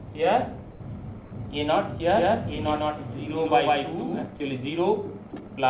here a naught here a naught zero by two actually zero